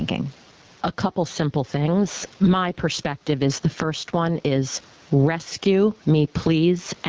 thinking? a couple simple things. My perspective is the first one is rescue me, please,